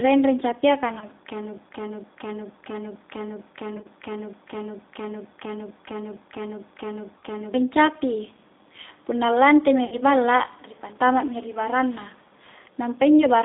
rirenreng capia ka nu-ka nu capi punna lante mi balla ri pantama mi ri baranna napa injo